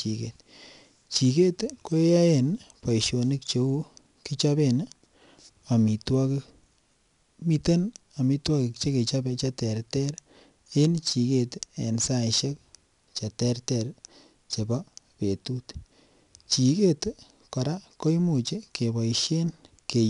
chiket. Chiket keyoen poishoni cheu kichapen amitwokik miten amitwokik chekechope che terter en chiket en saishek cheterter chebo petut chiket kora koimuch keboishen